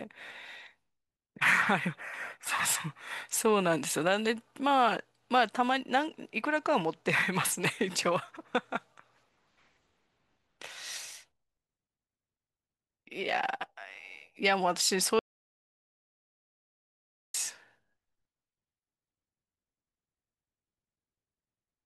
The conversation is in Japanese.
はいそうそう、そうなんですよ。なんで、まあ、まあ、たまに、なん、いくらかは持ってますね、一応。いやー、いやもう私、そす。